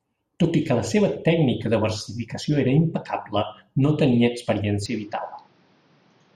Tot i que la seva tècnica de versificació era impecable, no tenia experiència vital.